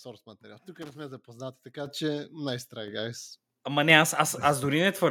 сорс материал. Тук не сме запознати, така че най-страй гайс. Ама не, аз, аз, аз дори не твърдя